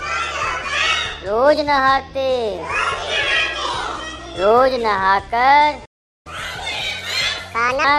रोज नहाते रोज नहाकर खाना